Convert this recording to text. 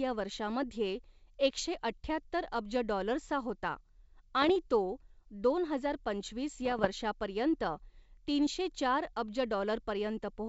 या वर्षामध्ये एकशे अठ्ठ्याहत्तर अब्ज डॉलर्सचा होता आणि तो दोन हजार पंचवीस या वर्षापर्य़ंत तीनशे चार अब्ज डॉलरपर्यंत